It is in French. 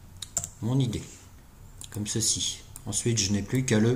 mon idée, comme ceci. Ensuite, je n'ai plus qu'à le